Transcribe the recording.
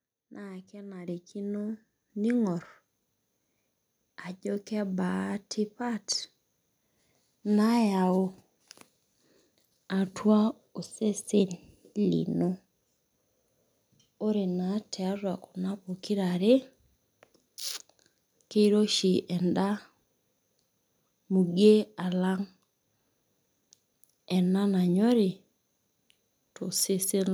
na kenarikino ning'or ajo kebaa tipat nayau atua osesen lino. Ore naa tiatua kuna pokirare keiroshi edaa muge alang ena nanyori tosesen